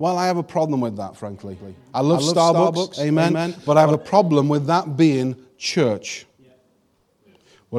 Well, I have a problem with that, frankly. I love Starbucks, amen, but I have a problem with that being church. What